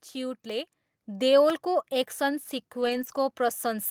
च्युटले देओलको एक्सन सिक्वेन्सको प्रशंसा